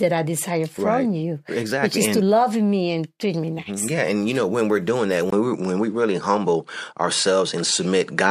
that I desire from right. you. Exactly. Which is and to love me and treat me mm-hmm. nice. Yeah. And you know, when we're doing that, when we when we really humble ourselves and submit,